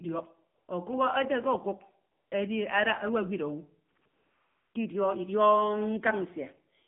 idiok, okuk, ete ke okuk edi ada ewewid owu, kidiok, idiok nkañ nsie